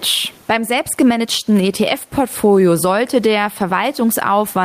Beim selbstgemanagten ETF-Portfolio sollte der Verwaltungsaufwand